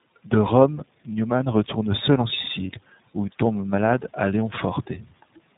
De Rome, Newman retourne seul en Sicile, où il tombe malade à Leonforte.